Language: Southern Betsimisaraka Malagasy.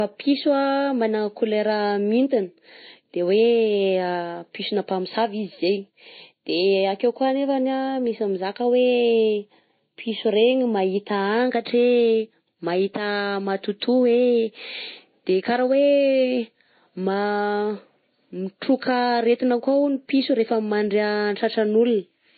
piso managna couleur mintigna de hoe pisona mpamosavy izy zegny, de akeo koà nefany a misy mizaka hoe piso regny mahita angatra e, mahita matotoa e, de kara hoe mitroka aretina koà hono piso rehefa mandry an-tratran'olo.